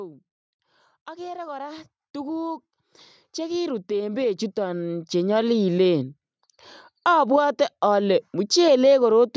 okere koraa tuguk chekirut en bechuton chenyolilen obwote ole muchelek